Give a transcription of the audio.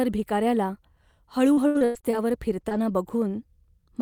भिकाऱ्याला हळूहळू रस्त्यावर फिरताना बघून